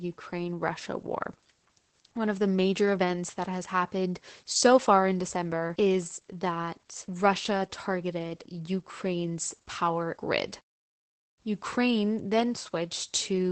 Ukraine Russia war. One of the major events that has happened so far in December is that Russia targeted Ukraine's power grid. Ukraine then switched to